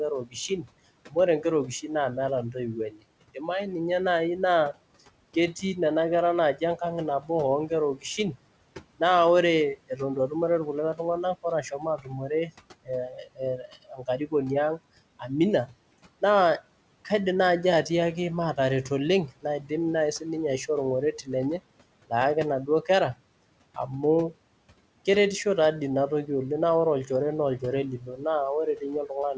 kera okishin amu ore inkera okishin naa meeta intoiwuo enye. Idimayu ninye naai naa ketii nena kera naaji enkang nabo oo nkera okishin naa ore eton etu atumore irkulikae tung'anak, ore ashomo atumore enkarikoni ang Amia, naa kaidim naai atiaki maataret oleng naidim naai siininye aishoo orng'oret lenye layaki inaduo kera amu keretisho tadii inatoki oleng naa ore olchore naa olchore lino naa. Naa ore dii ninye oltung'ani lekiindim